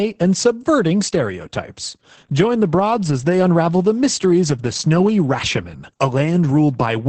and subverting stereotypes. Join the Broads as they unravel the mysteries of the snowy Rashomon, a land ruled by